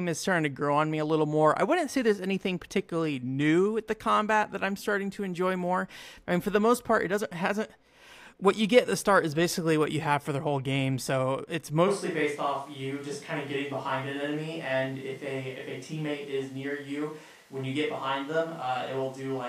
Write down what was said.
is starting to grow on me a little more. I wouldn't say there's anything particularly new with the combat that I'm starting to enjoy more. I mean, for the most part, it doesn't hasn't. What you get at the start is basically what you have for the whole game, so it's mostly based off you just kind of getting behind an enemy, and if a if a teammate is near you, when you get behind them, uh, it will do like